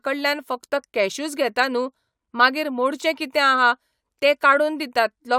कडल्यान फकत कॅशूच घेता न्हू मागीर मोडचें कितें आहा तें काडून दितात